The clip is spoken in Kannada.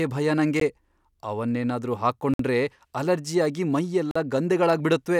ಭಯ ನಂಗೆ.. ಅವನ್ನೇನಾದ್ರೂ ಹಾಕೊಂಡ್ರೆ ಅಲರ್ಜಿಯಾಗಿ ಮೈಯೆಲ್ಲ ಗಂದೆಗಳಾಗ್ಬಿಡತ್ವೆ.